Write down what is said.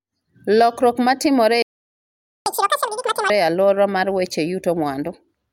lokruok ma timore e chiro kaachiel gi gik ma timore e alwora mar weche yuto mwandu,